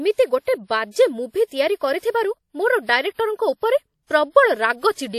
ଏମିତି ଗୋଟେ ବାଜେ ମୁଭି ତିଆରି କରିଥିବାରୁ ମୋର ଡାଇରେକ୍ଟରଙ୍କ ଉପରେ ପ୍ରବଳ ରାଗ ଚିଡ଼ିଲା